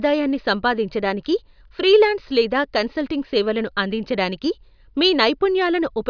ఆదాయాన్ని సంపాదించడానికి ఫ్రీలాన్స్ లేదా కన్సల్టింగ్ సేవలను అందించడానికి మీ నైపుణ్యాలను